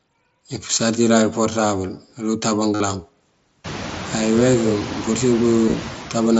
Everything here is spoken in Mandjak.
nëmpësarësiran porëtabël, ayú tában ngëlamp. Má iyekun mëmpurësir pëntábanan